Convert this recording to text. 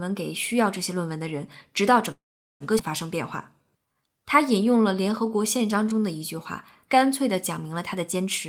文给需要这些论文的人，直到整个发生变化。他引用了联合国宪章中的一句话，干脆地讲明了他的坚持，